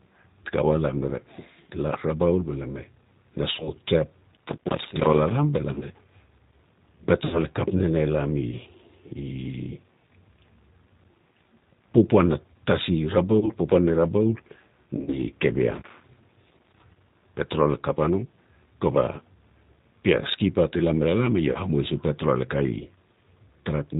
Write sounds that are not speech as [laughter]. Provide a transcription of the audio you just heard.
Ti ka ua lam i Ra [hesitation] lar Raboul be lam na sot je [unintelligible] tara poaj ti la wal a lam, bu petrol e kap ne lam e-e popoan na tasi Raboul, popoan ni Rabaul ni Kaviang. Petrol e kap a no, kova pean skipa ti la mel a lam iau e hamois u petrol e kaia tara